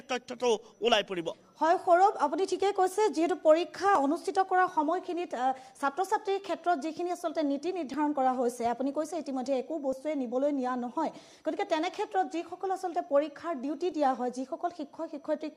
তথ্যটো ওলাই পৰিব হয় সৌৰভ আপুনি ঠিকেই কৈছে যিহেতু পৰীক্ষা অনুষ্ঠিত কৰাৰ সময়খিনিত ছাত্ৰ ছাত্ৰীৰ ক্ষেত্ৰত যিখিনি আচলতে নীতি নিৰ্ধাৰণ কৰা হৈছে আপুনি কৈছে ইতিমধ্যে একো বস্তুৱে নিবলৈ নিয়া নহয় গতিকে তেনেক্ষেত্ৰত যিসকল আচলতে পৰীক্ষাৰ ডিউটি দিয়া হয় যিসকল শিক্ষক শিক্ষয়িত্ৰীক